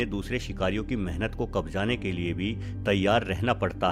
इन्हें दूसरे शिकारियों की मेहनत को कब्जाने के लिए भी तैयार रहना पड़ता